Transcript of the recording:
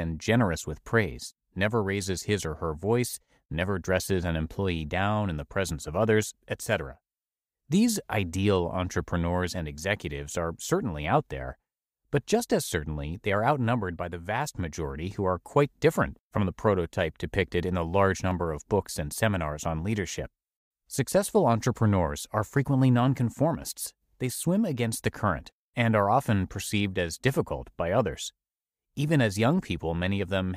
and generous with praise, never raises his or her voice, never dresses an employee down in the presence of others, etc. These ideal entrepreneurs and executives are certainly out there, but just as certainly, they are outnumbered by the vast majority who are quite different from the prototype depicted in the large number of books and seminars on leadership. Successful entrepreneurs are frequently nonconformists. They swim against the current, and are often perceived as difficult by others. Even as young people, many of them